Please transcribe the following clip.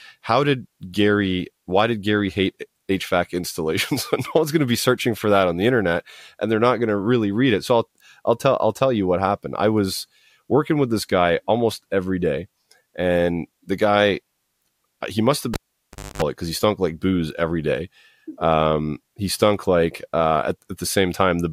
how did Gary why did Gary hate HVAC installations. so no one's going to be searching for that on the internet, and they're not going to really read it. So I'll I'll tell I'll tell you what happened. I was working with this guy almost every day, and the guy uh, he must have alcoholic because he stunk like booze every day. Mm-hmm. Um, he stunk like uh, at, at, the same time the